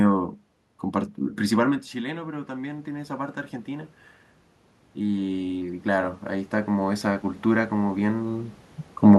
medio compart- principalmente chileno, pero también tiene esa parte argentina. Y claro, ahí está como esa cultura como bien como